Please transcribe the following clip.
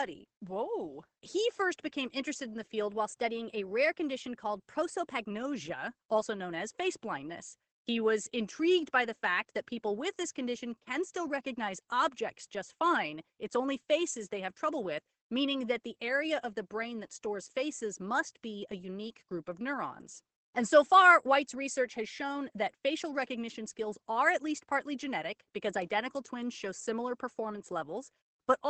study. Whoa. He first became interested in the field while studying a rare condition called prosopagnosia, also known as face blindness. He was intrigued by the fact that people with this condition can still recognize objects just fine. It's only faces they have trouble with, meaning that the area of the brain that stores faces must be a unique group of neurons. And so far, White's research has shown that facial recognition skills are at least partly genetic because identical twins show similar performance levels, but